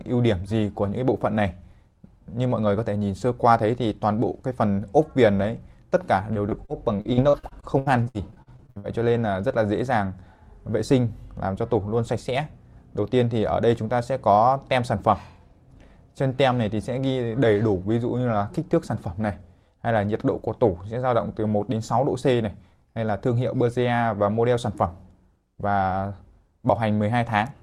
ưu điểm gì của những cái bộ phận này như mọi người có thể nhìn sơ qua thấy thì toàn bộ cái phần ốp viền đấy tất cả đều được ốp bằng inox không han gì vì vậy cho nên là rất là dễ dàng vệ sinh làm cho tủ luôn sạch sẽ đầu tiên thì ở đây chúng ta sẽ có tem sản phẩm trên tem này thì sẽ ghi đầy đủ ví dụ như là kích thước sản phẩm này hay là nhiệt độ của tủ sẽ dao động từ 1 đến 6 độ C này hay là thương hiệu Bergea và model sản phẩm và bảo hành 12 tháng